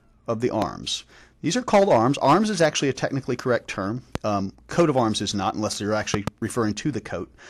of the arms. These are called arms. Arms is actually a technically correct term. Um, coat of arms is not, unless you are actually referring to the coat